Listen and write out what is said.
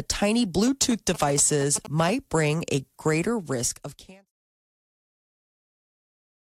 tiny Bluetooth devices might bring a greater risk of cancer. Over 250 scientists